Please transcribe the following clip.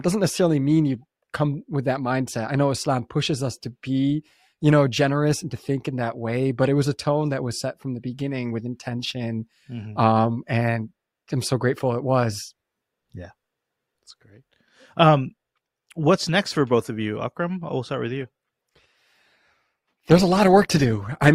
doesn't necessarily mean you come with that mindset. I know Islam pushes us to be, you know, generous and to think in that way, but it was a tone that was set from the beginning with intention. Mm-hmm. Um, and I'm so grateful it was. Yeah. That's great. Um, what's next for both of you? Akram, I'll start with you there's a lot of work to do. I